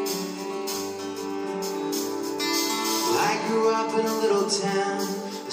grew up in a little town, the